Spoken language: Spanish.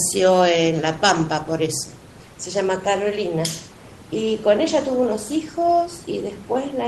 Nació en La Pampa, por eso. Se llama Carolina. Y con ella tuvo unos hijos y después la